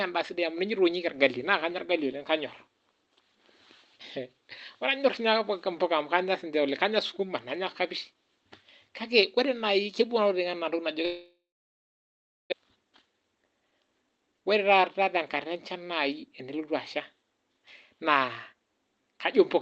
imbaa sidai amu keitainyeki olgali naa kanyorr olgali oleng kanyorr, ore anyor siake embuka amu enyorr si oleng, anyor suguma, anyor kabish akke ore nai kepuo kuna tokitin anaa ore taata tenkata enchan nai enelotu acha naa kajo imbuka